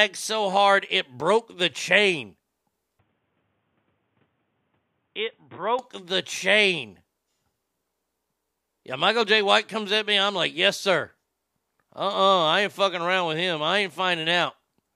so hard it broke the chain. It broke the chain. Yeah, Michael Jai White comes at me. I'm like, yes, sir. Uh uh-uh, uh I ain't fucking around with him. I ain't finding out.